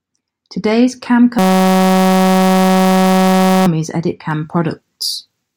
Today's CamCutter Ikegami's Editcam products.